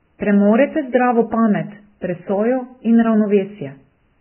Premorete zdravo pamet, presojo in ravnovesje.